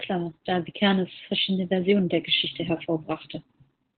unklar, da Vikernes verschiedene Versionen der Geschichte hervorbrachte.